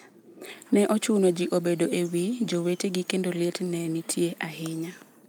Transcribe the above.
Ne ochuno ji obedo e wi jowetegi kendo liet ne nitie ahinya.